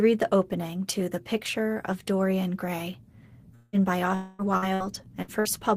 read the opening to The Picture of Dorian Gray, written by Oscar Wilde and first